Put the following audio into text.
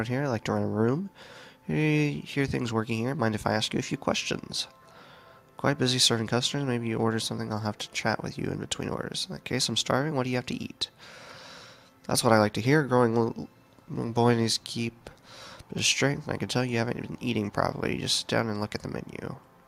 here? I like to rent a room. You hear things working here. Mind if I ask you a few questions? Quite busy serving customers. Maybe you order something. I'll have to chat with you in between orders. In that case, I'm starving. What do you have to eat? That's what I like to hear. Growing boy needs keep his strength. I can tell you haven't been eating properly. You just sit down and look at the menu.